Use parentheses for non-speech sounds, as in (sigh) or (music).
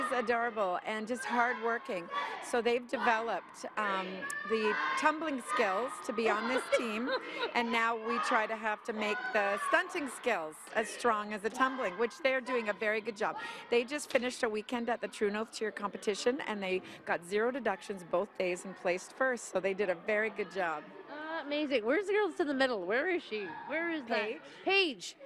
adorable and just hardworking. So they've developed um, the tumbling skills to be on this team. (laughs) and now we try to have to make the stunting skills as strong as the tumbling, which they're doing a very good job. They just finished finished a weekend at the True North Cheer competition and they got zero deductions both days and placed first. So they did a very good job. Uh, amazing. Where's the girl in the middle? Where is she? Where is Paige? that? Paige.